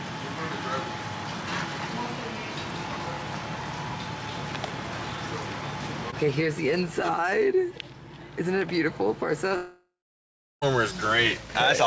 Okay, here's the inside. Isn't it beautiful, Parsa? warmer is great. That's